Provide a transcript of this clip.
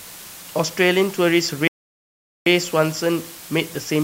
Australian tourist Ray Swanson made the same